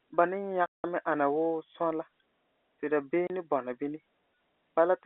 ba ni yagera mɛ ana wuu sɔa la ti dabeem ni bɔna bini, bala ti